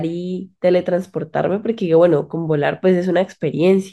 y teletransportarme, porque digo, bueno, con volar pues es una experiencia,